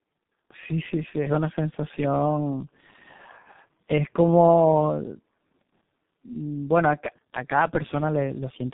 Sí, sí, sí, es una sensación, es como... Mm, Bueno, a, ca- a cada persona le, lo siente